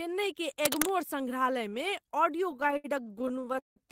चेन्नई के एग्मोर संग्रहालयमे ऑडियो गाइडक गुणवत्ता